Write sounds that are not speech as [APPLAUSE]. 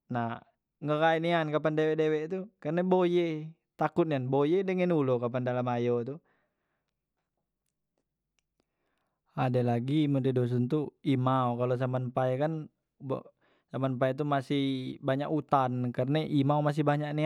nah ngeghai [UNINTELLIGIBLE] nian kapan dewek- dewek tu banyak boye, takut nian boye dengan ulo kapan dalam ayo tu, adelagi men di dusun tu imau kalo zaman mpai kan bek zaman mpai tu masih banyak utan karne imau masih banyak